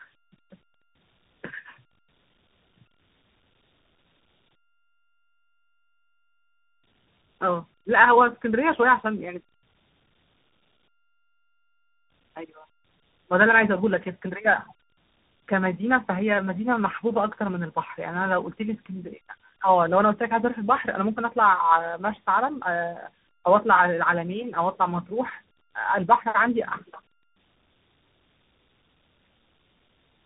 اه لا هو اسكندرية شوية عشان يعني ايوه ما ده اللي انا عايزه اقول لك هي اسكندرية كمدينة فهي مدينة محبوبة أكتر من البحر يعني أنا لو قلت لي اسكندرية اه لو أنا قلت لك عايزة أروح البحر أنا ممكن أطلع آه، مرسى علم آه، أو أطلع على العلمين أو أطلع مطروح آه، البحر عندي أحلى